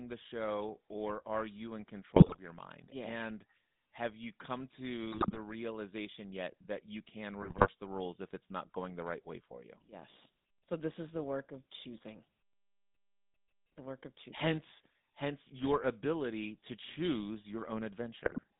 the show or are you in control of your mind? Yeah. And have you come to the realization yet that you can reverse the rules if it's not going the right way for you? Yes. So this is the work of choosing. The work of choosing. Hence hence your ability to choose your own adventure